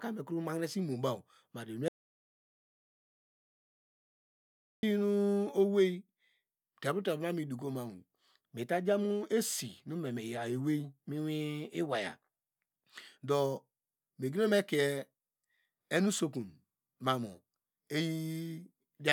imobaw madu enu yo owene vi, trevro tevro me mabow konu midokomamu meabomu esi nu me me ya ewi mu iwaya